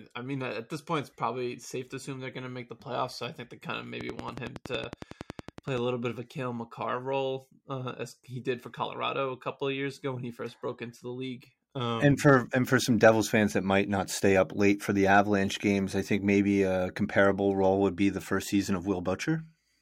I mean, at this point, it's probably safe to assume they're going to make the playoffs. So I think they kind of maybe want him to play a little bit of a Cale Makar role, uh, as he did for Colorado a couple of years ago when he first broke into the league. Um, and for and for some Devils fans that might not stay up late for the Avalanche games, I think maybe a comparable role would be the first season of Will Butcher.